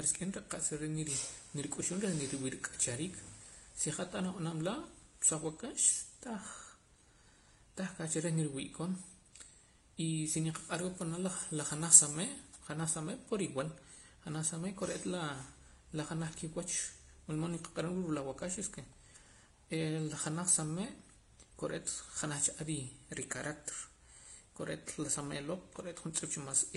narisik'im re' la qa'sa re' nirik'uxum reh riwii' rik'achariik si hat ta nab'anam laa' sa waakax taj tah kaach reh niriwi' koon y si niqaq'ar pana' la janaj sa mee' janaj sa mee' por igual janaj sa mee' kore'eet la la janaj kiwach lo único ke nq'aram ke la sa waakax es ke la janaj sa mee' kore'eet janaj cha ar ri ricarácter kore'eet la sa mee' loo' kore'eet juntz'ep cha mas